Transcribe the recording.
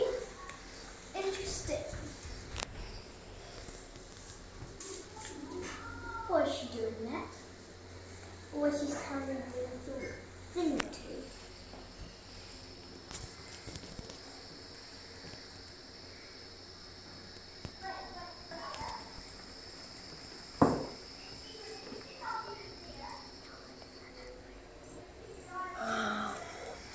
Interesting. What is she doing next? What is she telling you the to?